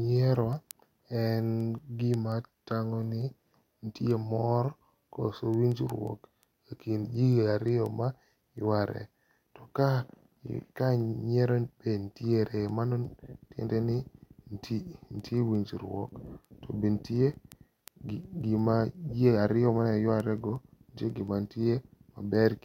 nyiero en gima tang'o ni nitie mor koso winjruok e kind ji ariyo ma yuare ,to ka nyiero be nitiere mano tiende ni nitie winjruok to be nitie gima ji ariyo mane yuare go nitie gima nitie maber e